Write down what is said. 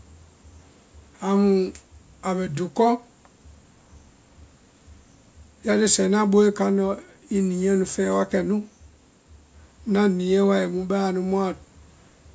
amu a bɛ dukɔ, ya tie sɛɛ na booe kaŋdɔ i niɛ nu fɛ wakɛ nu, ŋna niɛ wai mu bɛa nu muã